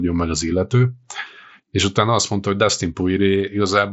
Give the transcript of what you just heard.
meg az illető. És utána azt mondta, hogy Dustin Poiré igazából